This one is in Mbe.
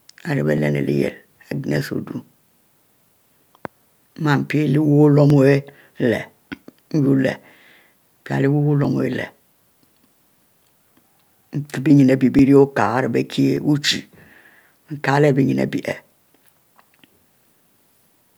ari bie-lyinnu-lehlele, bie lyinn kie leh asumtu mie pie lehwu wuluom ohieh-leh npieleh wuluom nwurro leh nkie-beynni ari bie rie okie wuchie ari bie beyine ari